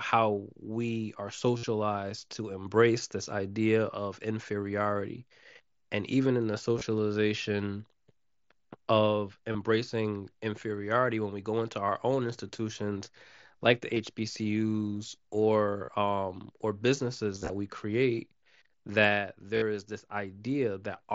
how we are socialized to embrace this idea of inferiority. And even in the socialization of embracing inferiority, when we go into our own institutions, like the HBCUs or um or businesses that we create that there is this idea that